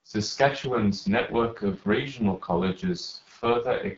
Saskatchewan's network of Regional Colleges further